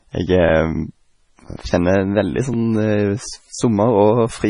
Jeg kjenner veldig sånn sf sommer- og